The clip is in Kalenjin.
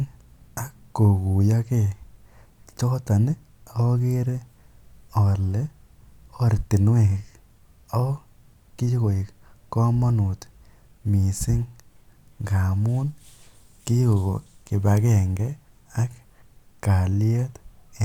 ak kokuiyoke choton okere olee ortinwek oo kikoik komonut mising ngamun kikoko kibakenge ak kaliet